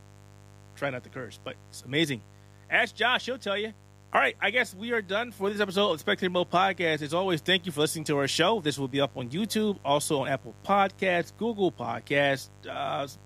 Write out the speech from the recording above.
Try not to curse, but it's amazing. Ask Josh; he'll tell you. All right, I guess we are done for this episode of Spectator Mode Podcast. As always, thank you for listening to our show. This will be up on YouTube, also on Apple Podcasts, Google Podcasts, uh,